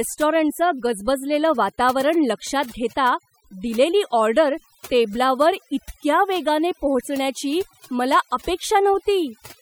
रेस्टॉरंटचं गजबजलेलं वातावरण लक्षात घेता, दिलेली ऑर्डर टेबलावर इतक्या वेगाने पोहोचण्याची मला अपेक्षा नव्हती.